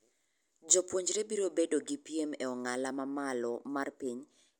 Jopuonjre biro bedo gi piem e ong'ala mamalo mar piny